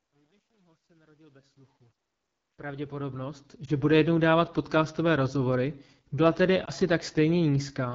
Můj dnešní host se narodil bez sluchu. Pravděpodobnost, že bude jednou dávat podcastové rozhovory, byla tedy asi tak stejně nízká,